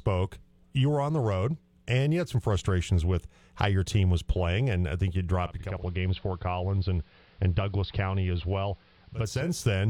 spoke, you were on the road and you had some frustrations with how your team was playing. And I think you dropped a couple of games Fort Collins and, and Douglas County as well. But since then,